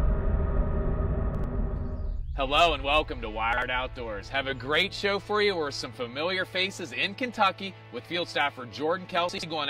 Hello and welcome to Wired Outdoors. Have a great show for you. We're some familiar faces in Kentucky with field staffer Jordan Kelsey going